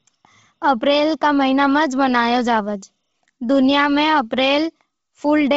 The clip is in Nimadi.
मनावै जावे। दुनिया में अप्रैल फूल्स